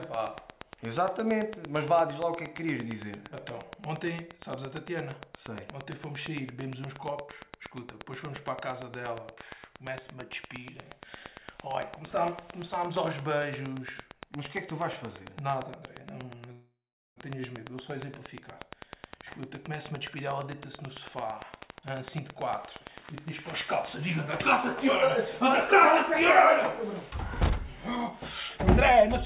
pá. Exatamente, mas vá, diz lá o que é que querias dizer. Então, ontem, sabes a Tatiana? Sei. Ontem fomos sair, bebemos uns copos, escuta, depois fomos para a casa dela, começa-me a despir. Olha, começámos, começámos aos beijos. Mas o que é que tu vais fazer? Nada, André, não, não tenhas medo, vou só exemplificar. Escuta, começa-me a despir, ela deita-se no sofá, assim ah, de quatro, e te diz para as calças, diga, anda cá, Tatiana, anda cá, Tatiana! André, não